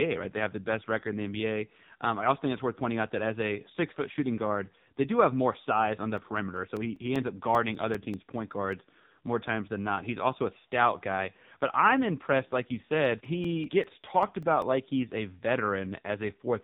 right? They have the best record in the NBA. Um, I also think it's worth pointing out that as a six foot shooting guard, they do have more size on the perimeter, so he, he ends up guarding other teams' point guards more times than not. He's also a stout guy, but I'm impressed, like you said, he gets talked about like he's a veteran as a fourth